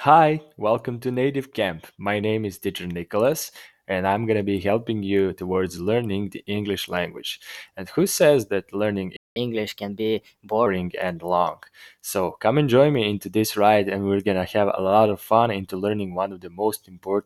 Hi, welcome to Native Camp. My name is teacher Nicholas, and I'm going to be helping you towards learning the English language. And who says that learning English can be boring and long? So come and join me into this ride, and we're going to have a lot of fun into learning one of the most important